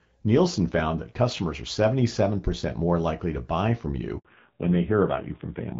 Nielsen found that customers are 77% more likely to buy from you when they hear about you from family